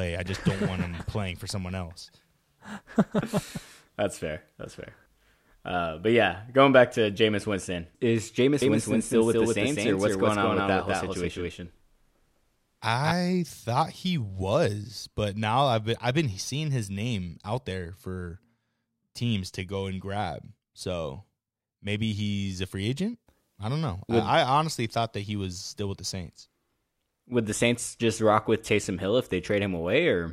I just don't want him playing for someone else. That's fair. That's fair. Uh, but yeah, going back to Jameis Winston, is Jameis Winston still with the Saints, or what's going on with that whole situation? I thought he was, but now I've been I've been seeing his name out there for teams to go and grab. So maybe he's a free agent. I don't know. Would, I, I, honestly thought that he was still with the Saints. Would the Saints just rock with Taysom Hill if they trade him away, or